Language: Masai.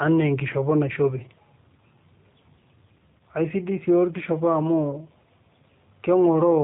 enaa enkishopo naishope aisidai sii orkishopo amuu keng'oroo